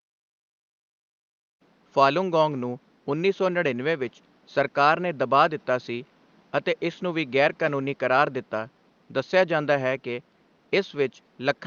ਇੱਕ ਹੋਰ group, Falun Gong, ਨੂੰ ਉੱਨੀ ਸੌ ਨੜੀਨਵੇਂ ਵਿੱਚ ਸਰਕਾਰ ਨੇ ਦਬਾ ਦਿੱਤਾ ਸੀ ਅਤੇ ਇਸ ਨੂੰ ਵੀ ਗ਼ੈਰ ਕਾਨੂੰਨੀ ਕਰਾਰ ਦਿੱਤਾI ਦੱਸਿਆ ਜਾਂਦਾ ਹੈ ਕਿ ਇਸ ਵਿੱਚ ਲੱਖਾਂ